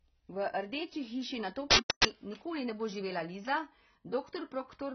V rdeči hiši na Topniški nikoli ne bo živela Liza, doktor Proktor